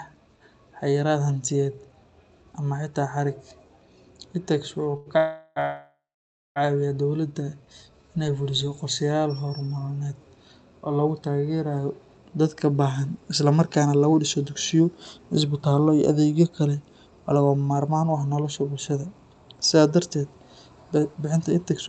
xayiraad hantiyadeed ama xitaa xarig. Itax wuxuu ka caawiyaa dowladda in ay fuliso qorshayaal horumarineed oo lagu taageerayo dadka baahan, isla markaana lagu dhiso dugsiyo, isbitaallo, iyo adeegyo kale oo lagama maarmaan u ah nolosha bulshada. Sidaa darteed, bixinta itax